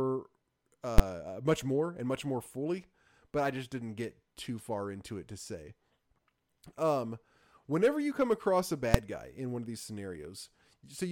more uh, much more and much more fully but i just didn't get too far into it to say um whenever you come across a bad guy in one of these scenarios so you